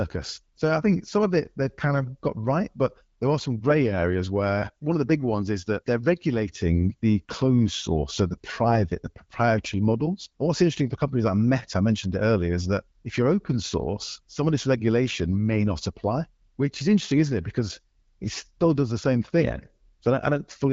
Circus. So I think some of it they've kind of got right, but there are some grey areas where one of the big ones is that they're regulating the closed source, so the private, the proprietary models. And what's interesting for companies like Meta, I mentioned it earlier, is that if you're open source, some of this regulation may not apply, which is interesting, isn't it? Because it still does the same thing. Yeah. So I don't fully